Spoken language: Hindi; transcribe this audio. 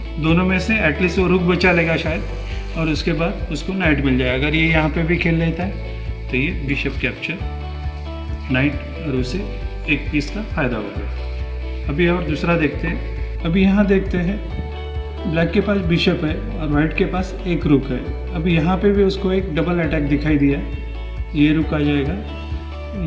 दोनों में से एटलीस्ट वो रुक बचा लेगा शायद और उसके बाद उसको नाइट मिल जाएगा अगर ये यहाँ पे भी खेल लेता है तो ये बिशप कैप्चर नाइट और उसे एक पीस का फायदा होगा अभी और दूसरा देखते हैं अभी यहाँ देखते हैं ब्लैक के पास बिशप है और वाइट के पास एक रुक है अभी यहाँ पे भी उसको एक डबल अटैक दिखाई दिया ये रुक आ जाएगा